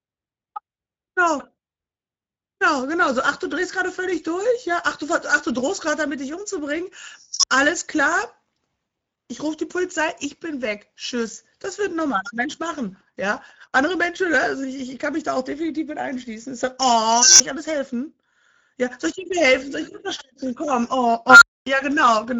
genau, genau. So, ach, du drehst gerade völlig durch, ja, ach, du, ver- ach, du drohst gerade damit, dich umzubringen. Alles klar, ich rufe die Polizei, ich bin weg. Tschüss. Das wird ein normaler Mensch machen, ja. Andere Menschen, ne, also ich, ich ich kann mich da auch definitiv mit einschließen. Ich sage, oh, ich alles helfen? Ja, soll ich dir mir helfen? Soll ich dir unterstützen? Komm, oh, Ja, genau,